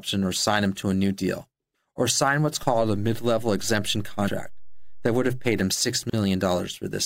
option or sign him to a new deal, or sign what's called a mid level exemption contract that would have paid him $6 million for this